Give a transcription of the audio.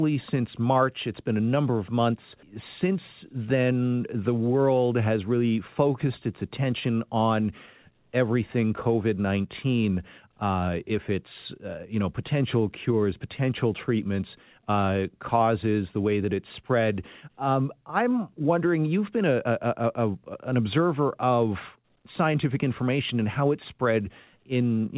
since March. It's been a number of months. Since then, the world has really focused its attention on everything COVID 19. Uh, if it's uh, you know potential cures, potential treatments, uh, causes, the way that it's spread. Um, I'm wondering, you've been a, a, a, an observer of scientific information and how it's spread in you